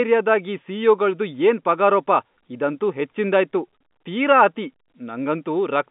ಏರಿಯಾದಾಗ್ ಈ ಸಿ.ಇ.ಓ.ಗಳ್ದು ಏನ್ ಪಗಾರೋಪಾ ಇದಂತೂ ಹೆಚ್ಚಿನ್ದಾಯ್ತು, ತೀರಾ ಅತಿ.. ನಂಗಂತೂ ರಕ್ತ